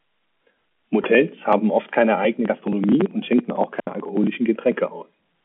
Motels haben oft keine eigene Gastronomie und schenken auch keine alkoholischen Getränke aus.